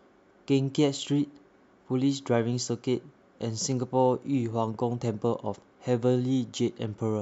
Keng Kiat Street Police Driving Circuit and Singapore Yu Huang Gong Temple of Heavenly Jade Emperor